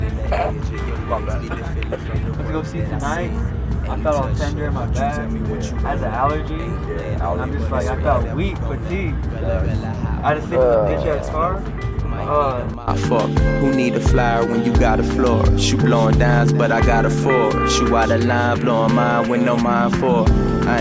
Let's go see tonight. I felt all tender in my back. I had an allergy. Yeah, I'm just like, I felt weak, fatigued. I just sit in the uh, bitch ass car. My fuck. Who need a flyer when you got a floor? Shoot blowing dimes, but I got a four. Shoot out a line, blowing mine with no mind for. I